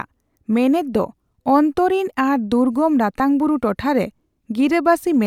ᱢᱮᱱᱮᱛ ᱫᱚ ᱚᱷᱚᱱᱛᱚᱨᱤᱱ ᱟᱨ ᱫᱩᱨᱜᱚᱢ ᱨᱟᱛᱟᱝᱵᱩᱨᱩ ᱴᱚᱴᱷᱟ ᱨᱮ ᱜᱤᱨᱟᱹᱵᱟᱥᱤ